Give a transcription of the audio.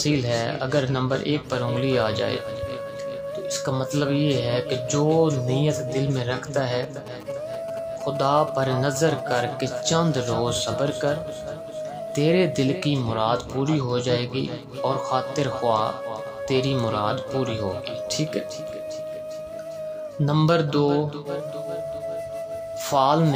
तफसील है अगर नंबर एक पर उंगली आ जाए तो इसका मतलब ये है कि जो नीयत दिल में रखता है खुदा पर नज़र करके चंद रोज़ सब्र कर तेरे दिल की मुराद पूरी हो जाएगी और खातिर ख्वा तेरी मुराद पूरी होगी ठीक है ठीक है ठीक है नंबर दो फाल